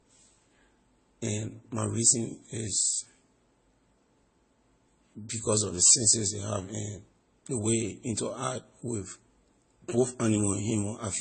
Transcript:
and my reason is because of ley senses a having ley way a interact with both animal and human I